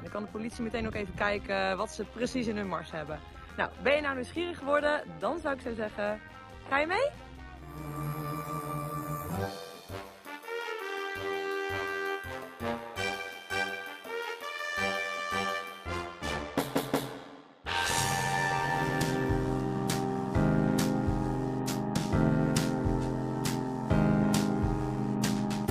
dan kan de politie meteen ook even kijken wat ze precies in hun mars hebben. Nou, ben je nou nieuwsgierig geworden? Dan zou ik zo zeggen, ga je mee?